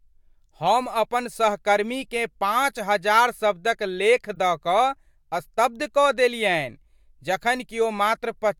हम अपन सहकर्मीकेँ पाँच हजार शब्दक लेख दऽ कऽ स्तब्ध कऽ देलियनि जखन कि ओ मात्र